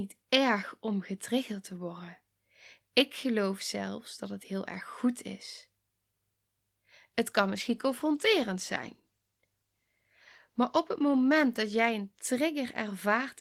niet erg om getriggerd te worden. Ik geloof zelfs dat het heel erg goed is. Het kan misschien confronterend zijn. Maar op het moment dat jij een trigger ervaart